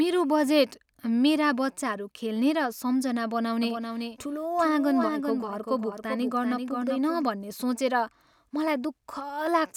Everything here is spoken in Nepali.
मेरो बजेट मेरा बच्चाहरू खेल्ने र सम्झना बनाउने ठुलो आँगन भएको घरको भुक्तानी गर्न पुग्दैन भन्ने सोचेर मलाई दुःख लाग्छ।